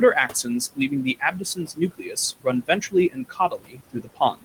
axons leaving the abducens nucleus run ventrally and caudally through the pons.